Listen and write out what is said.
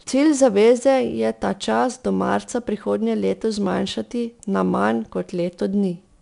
Cilj zaveze je ta čas do marca prihodnje leto zmanjšati na manj kot leto dni.